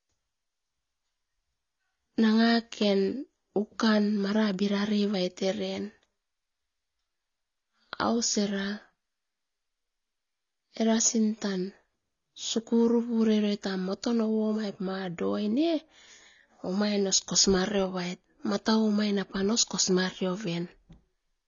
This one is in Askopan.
Nanga ken ukan mara vira ravait eren aus era, erasin sikuru pure roit mava moton ouomait ma doi ne omain os kosmare uroit. Matau omain apan os kosma keovin